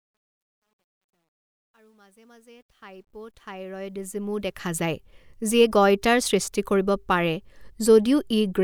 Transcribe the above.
স্বাভাৱিক মাত্ৰাও দেখা যায় আৰু মাজে মাজে হাইপ'থাইৰয়ডিজমো দেখা যায় যিয়ে গইটাৰ সৃষ্টি কৰিব পাৰে যদিও ই